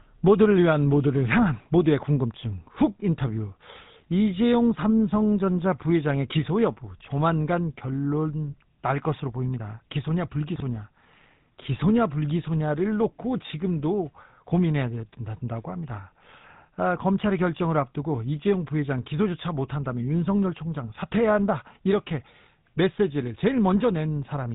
모두를 위한 모두를 향한 모두의 궁금증 훅 인터뷰. 이재용 삼성전자 부회장의 기소 여부 조만간 결론 날 것으로 보입니다. 기소냐 불기소냐. 기소냐 불기소냐를 놓고 지금도 고민해야 된다고 합니다. 아, 검찰의 결정을 앞두고 이재용 부회장 기소조차 못한다면 윤석열 총장 사퇴해야 한다 이렇게 메시지를 제일 먼저 낸 사람이